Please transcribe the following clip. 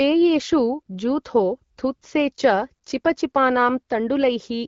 पेयेषु ज़ुथो, थुत्से च, चिपचिपानां तण्डुलैः